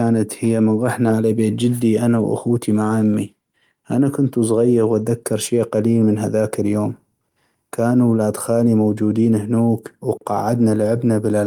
كانت هي من غحنا على بيت جدي انا واخوتي مع أمي ، انا كنتو صغيغ واذكر شي قليل من هذاك اليوم ، كانوا اولاد خالي موجودين اهنوك وقعدنا لعبنا